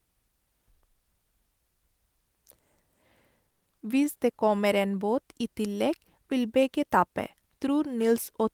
- Hvis det kommer en båt i tillegg, vil begge tape, tror Nils-Otto